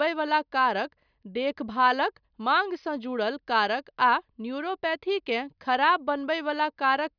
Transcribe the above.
बढ़बयवला कारक, देखभालक माँगसँ जुड़ल कारक आ न्यूरोपैथीकेँ खराब बनबयवला कारक